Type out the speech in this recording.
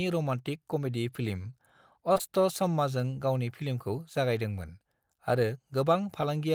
romantic comedy film Ashta चम्माजों गावनि फिल्मखौ जागायदोंमोन आरो गोबां फालांगियारि